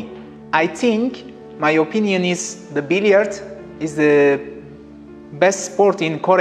I think my opinion is the billiard is the best sport in